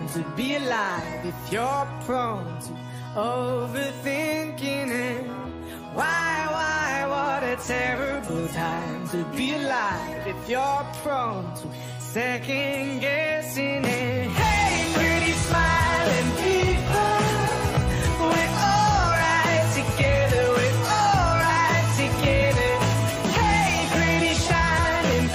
to be alive if you're prone to overthinking it. Why, why, what a terrible time to be alive if you're prone to second guessing it.